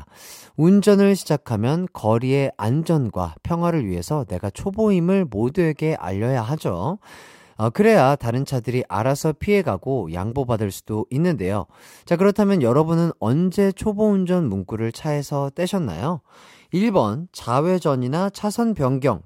운전을 시작하면 거리의 안전과 평화를 위해서 내가 초보임을 모두에게 알려야 하죠. 어, 그래야 다른 차들이 알아서 피해가고 양보받을 수도 있는데요. 자, 그렇다면 여러분은 언제 초보 운전 문구를 차에서 떼셨나요? 1번, 자회전이나 차선 변경,